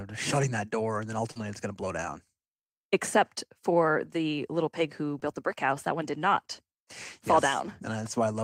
just shutting that door and then ultimately it's going to blow down. Except for the little pig who built the brick house, that one did not fall yes. down. And that's why I love